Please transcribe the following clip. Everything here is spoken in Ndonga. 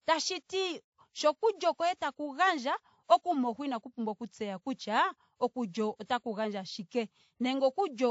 Tashiti sho okulyo koye taku gandja. okumoho koye inaku pumbwa oku tseya kutya okulyo otalu gandja shike nenge okulyo